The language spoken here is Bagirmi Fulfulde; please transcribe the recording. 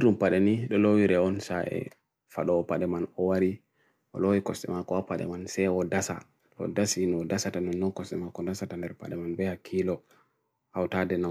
watugo pade to pade mai famdini goddo.